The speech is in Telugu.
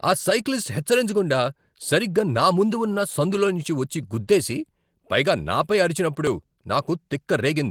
ఆ సైక్లిస్ట్ హెచ్చరించకుండా సరిగ్గా నా ముందు ఉన్న సందులోంచి వచ్చి గుద్దేసి, పైగా నాపై అరిచినప్పుడు నాకు తిక్కరేగింది.